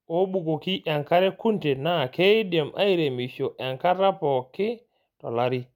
oobukoki enkare kunde naa keidim airemisho enkata pooki tolari.